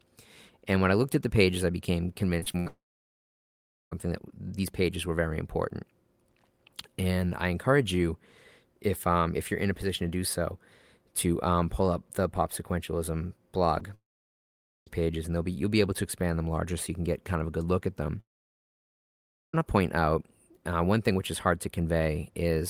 And when I looked at the pages, I became convinced more something that these pages were very important. And I encourage you, if um, if you're in a position to do so, to um, pull up the Pop Sequentialism blog pages, and they'll be you'll be able to expand them larger so you can get kind of a good look at them. to point out, uh, one thing which is hard to convey is